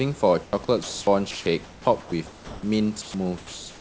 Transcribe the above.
for a chocolate sponge cake topped with mint mousse